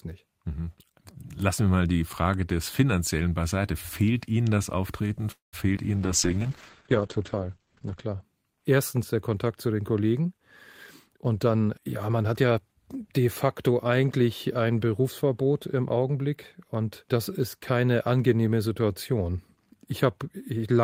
nicht. Mhm. Lassen wir mal die Frage des Finanziellen beiseite. Fehlt Ihnen das Auftreten? Fehlt Ihnen das Singen? Ja, total. Na klar. Erstens der Kontakt zu den Kollegen. Und dann, ja, man hat ja de facto eigentlich ein Berufsverbot im Augenblick und das ist keine angenehme Situation. Ich, hab, ich